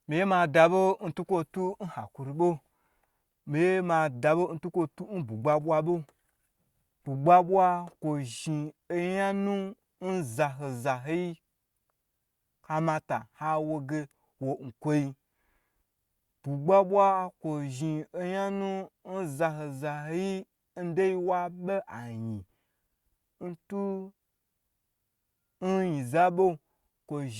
Mii ye ma daɓon twukwo tu n hakwun ɓo, mii ye ma daɓo n twu kwo twu n bwu gba ɓwa ɓo, bwu gba ɓwa, kwo zhni onya nu, n za ho zahoyu kamata, a woge wo nkwoi, bwugba ɓwa kwo zhni onyo nu, n zaho zaho yin dai wa ɓe anyi n twu n nyiza ɓo, kwo